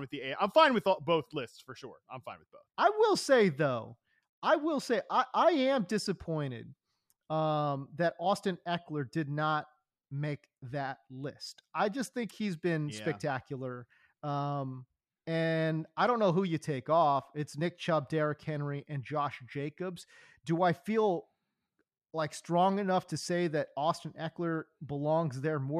with the A. I'm fine with all, both lists for sure. I'm fine with both. I will say though, I will say I I am disappointed um that Austin Ekeler did not make that list. I just think he's been yeah. spectacular. Um and I don't know who you take off. It's Nick Chubb, Derrick Henry, and Josh Jacobs. Do I feel like strong enough to say that Austin Ekeler belongs there more